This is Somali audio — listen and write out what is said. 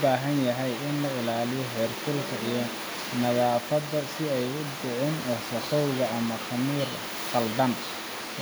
baahan yahay in la ilaaliyo heerkulka iyo nadaafadda si aanay u dhicin wasakhow ama khamiir khaldan